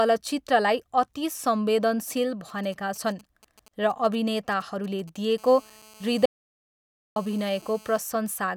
चलचित्रलाई 'अति संवेदनशील' भनेका छन् र अभिनेताहरूले दिएको अभिनयको प्रशंसा